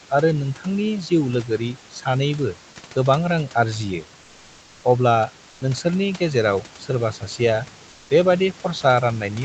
आरो नोंथांनि जिउ लोगोरि सानैबो गोबां रां आर्जियो, अब्ला नोंसोरनि गेजेराव सोरबा सासेआ बेबादि खरसा रान्नायनि